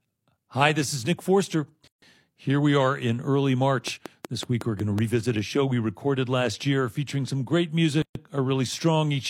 Hi, this is Nick Forster. Here we are in early March. This week we're going to revisit a show we recorded last year featuring some great music, a really strong